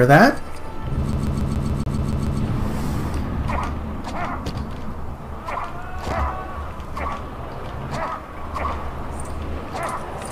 that.